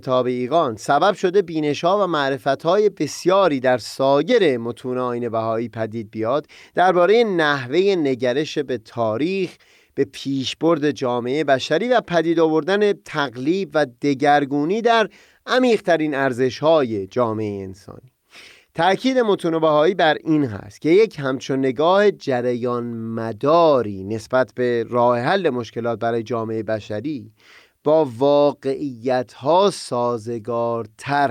کتاب ایقان سبب شده بینش ها و معرفت های بسیاری در سایر متون آین بهایی پدید بیاد درباره نحوه نگرش به تاریخ به پیشبرد جامعه بشری و پدید آوردن تقلیب و دگرگونی در عمیقترین ارزش های جامعه انسانی تأکید متون بهایی بر این هست که یک همچون نگاه جریان مداری نسبت به راه حل مشکلات برای جامعه بشری با واقعیت ها سازگارتر